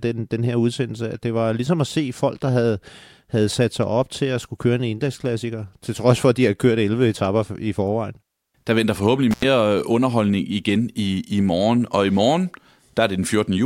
den, den her udsendelse, at det var ligesom at se folk, der havde, havde sat sig op til at skulle køre en indeksklassiker, til trods for, at de har kørt 11 etapper i forvejen. Der venter forhåbentlig mere underholdning igen i, i morgen, og i morgen, der er det den 14.